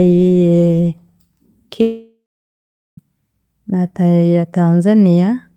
Ntayaire naatayaira Tanzania,